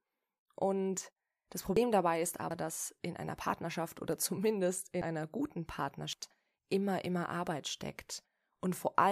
Und das Problem dabei ist aber, dass in einer Partnerschaft oder zumindest in einer guten Partnerschaft immer, immer Arbeit steckt. Und vor